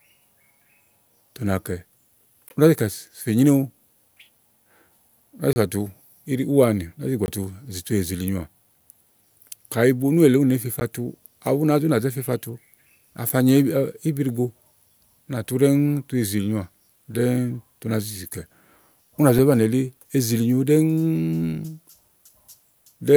tè ú nàá kɛ. ú nàá zi kɛ fè nyréwu, ú nàá zi fà tu úwanì, ú nàá zi gbìgbɔ tu zì tu zìlìnyoà. Kayi ubonú èle ú nèé fe fa tu awu ú náa zi ú nà zé fe fa tu fa nyɛ íbi ɖìígbo ú nà tú ɖɛ́ŋúú tu èwe zìlìnyoà ɖɛ́ŋúú tè ú nàá zìzì kɛ. ú nà zá banìi elí ezìlìnyo ɖɛ́ŋúú,